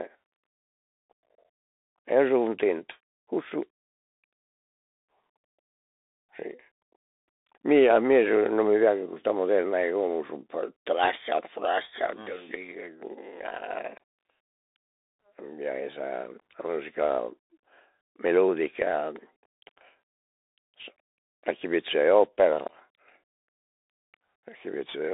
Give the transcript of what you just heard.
eo so cuntentu, cussu e mi a mie su non mi piaghet custa moderna 'e como sun mi piaghet sa sa musica melodica, carchi pezzu 'e opera, calchi pezzu 'e